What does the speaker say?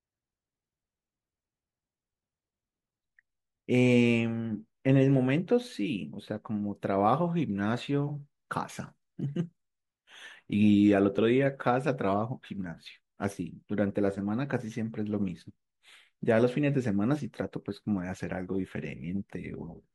Em, en el momento sí, o sea, como trabajo, gimnasio, casa. Y al otro día casa, trabajo, gimnasio. Así, durante la semana casi siempre es lo mismo. Ya los fines de semana sí trato pues como de hacer algo diferente o